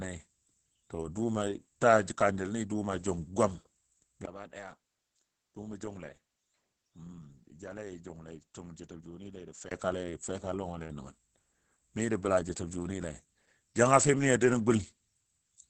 ta to domai ta kajəlni dʊʊmɔ jʊng gwam gaba daya dʊʊmɔ jʊngle jə jale jʊngle jʊng jəti jʊnile jə fekale jə feka lɔngɔle nəngən. Mɨ mɨ jə bə jəti jʊnile, janga fim ni a dou nən gul,